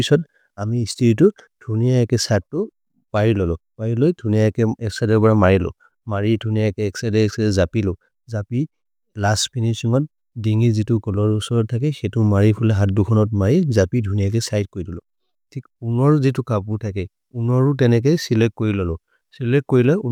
बिसल्। अमि इस्ति इतु दुनिअ एक् सत्तो पैले लु, पैले लु, दुनिअ एक् एक्सदे ब्र मिलैलु। मरि दुनिअ एक् एक्सदे एक्सदे जपिलो, जपि लस्त् फिनिशिन्ग् मन्, दिन्गि जितु कोलोर् उसोर् दके। हितु मरिफुले हर् दुखोनत् मै, जपि दुनिअ एक् सिदे कोए लु। उन्वरु जितु कपुर् दके, उन्वरु तेनेके सेलेक् कोए लु लु, सेलेक् कोए लु।